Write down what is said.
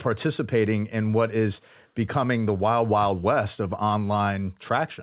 participating in what is becoming the wild, wild west of online traction.